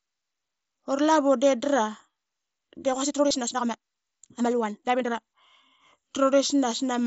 ura lavu dedra de quasik trurisnas naqama luan davedra ruris nas nama